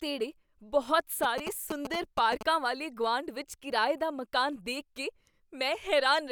ਤੇੜੇ ਬਹੁਤ ਸਾਰੇ ਸੁੰਦਰ ਪਾਰਕਾਂ ਵਾਲੇ ਗੁਆਂਢ ਵਿੱਚ ਕਿਰਾਏ ਦਾ ਮਕਾਨ ਦੇਖ ਕੇ ਮੈਂ ਹੈਰਾਨ